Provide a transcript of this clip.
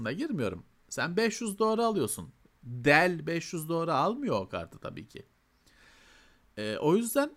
girmiyorum. Sen 500 doğru alıyorsun. Dell 500 doğru almıyor o kartı tabii ki. E, o yüzden